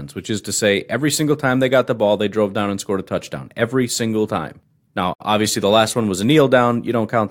which is to say, every single time they got the ball, they drove down and scored a touchdown. Every single time. Now, obviously, the last one was a kneel down. You don't count